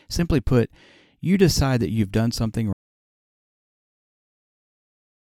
Simply put, you decide that you've done something